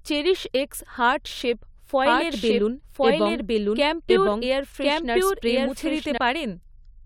CherishX heart shape ফয়েলের balloon এবং Camphure air freshener spray মুছে দিতে পারেন?